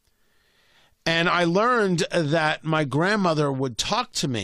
And I learned that my grandmother would talk to